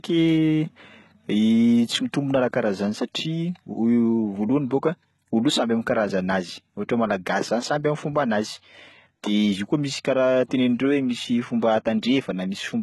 ndraiky tsy mitombona raha karaha zany satria voalohany bôka olo io samby am'karazanazy ohatry hoe malagasy zany samby am'fombanazy de zio koa misy karaha tenenindreo hoe misy fomba atandrefana misy fomba